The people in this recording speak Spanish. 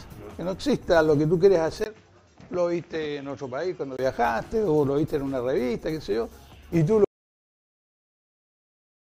que no exista lo que tú quieres hacer. Lo viste en otro país cuando viajaste o lo viste en una revista, qué sé yo, y tú lo entrarle